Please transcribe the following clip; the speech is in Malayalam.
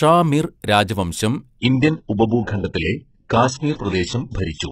ഷാ മിർ രാജവംശം ഇന്ത്യൻ ഉപഭൂഖണ്ഡത്തിലെ കാശ്മീർ പ്രദേശം ഭരിച്ചു.